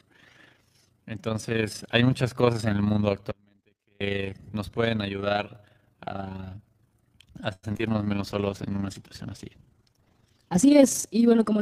Entonces, hay muchas cosas en el mundo actualmente que nos pueden ayudar a sentirnos menos solos en una situación así. Así es, y bueno, como